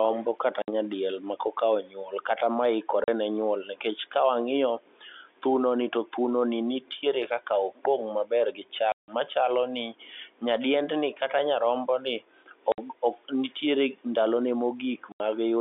nyarombo kata nyadiel ma koka onyuol kata maikore ne nyuol nikech ka wang'iyo thunoni to thunoni nitiere kaka opong' maber gi chak machalo ni nyadiend ni kata nyaromboni ok nitiere ndalone mogik mag